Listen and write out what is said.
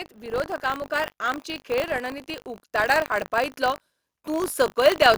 विरोधकांमुखार आमची खेळ रणनिती उकताडार हाडपा इतलो तूं सकयल